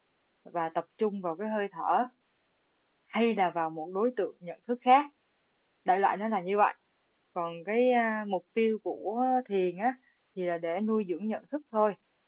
và tập trung vào cái hơi thở hay là vào một đối tượng nhận thức khác đại loại nó là như vậy còn cái à, mục tiêu của thiền á thì là để nuôi dưỡng nhận thức thôi